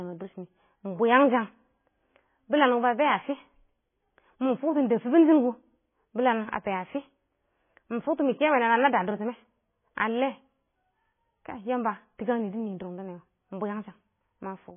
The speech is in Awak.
yam a dʊrshɪ. Ing bwɪyangshang binəng, nɪbɔ ba bɛ a fɪ, mɪ fʊktɔ ɪng deb fɪbɪn shɪn kʊ, bɪlan a kɛ a fɪ mɪ fʊktɔ mɪ kɛmwɛ nana a naddɛ a dʊrtɪmɛ a lɛ, kaɪ yamba tɪkangnɪ dɪ nɪɪn dɪrr wʊndɛ nɛ wɔ, ɪng bwɪyangshang, ma fʊk